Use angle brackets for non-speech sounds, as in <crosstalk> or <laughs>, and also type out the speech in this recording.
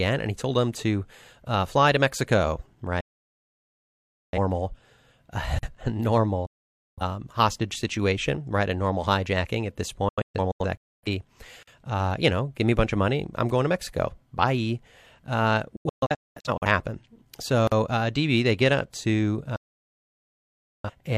again. And he told them to fly to Mexico, right? normal, <laughs> normal um, hostage situation, right? A normal hijacking at this point, as normal as that can be uh, you know, give me a bunch of money. I'm going to Mexico. Bye. Uh, well, that, that's not what happened. So uh, DB, they get up to uh,